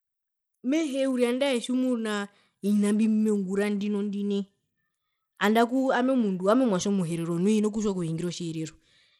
mehee uriri andae tjimunaovina mbi mbimeungura ndinondi nai andaku hina ku ami omwatje omuherero nu hino kutjiwa okuhingira otjiherero